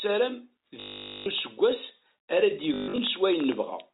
Nessaram d n useggas ara d-yeglun s wayen nebɣa.